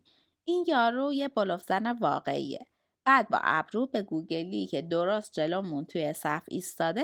این یارو یه بلوف زن واقعیه. بعد با ابرو به گوگلی که درست جلومون توی صف ایستاده